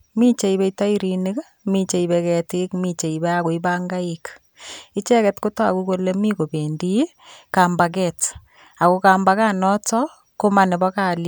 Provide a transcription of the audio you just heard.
mii cheibe taeroinik mii cheibe ketik, miten cheib akoib bangaik, icheket kotokuu kolee mii kobendi kambaket, ak ko kambakanoto ko monebo kaliet